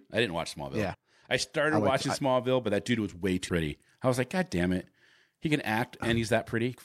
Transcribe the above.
I didn't watch Smallville. Yeah. I started I watching I, Smallville, but that dude was way too pretty. I was like, God damn it, he can act and he's that pretty.